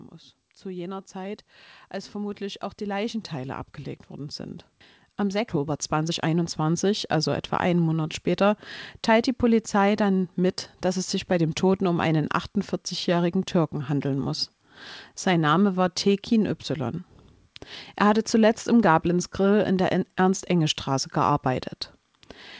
muss, zu jener Zeit, als vermutlich auch die Leichenteile abgelegt worden sind. Am 6. Oktober 2021, also etwa einen Monat später, teilt die Polizei dann mit, dass es sich bei dem Toten um einen 48-jährigen Türken handeln muss. Sein Name war Tekin Y. Er hatte zuletzt im Gablins Grill in der Ernst-Enge-Straße gearbeitet.